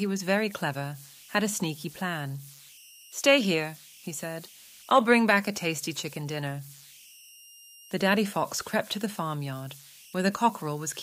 he was very clever, had a sneaky plan. Stay here, he said. I'll bring back a tasty chicken dinner. The daddy fox crept to the farmyard, where the cockerel was